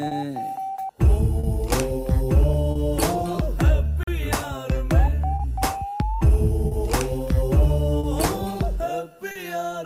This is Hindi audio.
Amen.